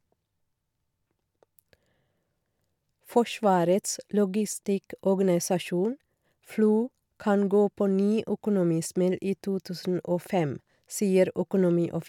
Forsvarets logistikkorganisasjon (FLO) kan gå på ny økonomismell i 2005, sier økonomioffiser.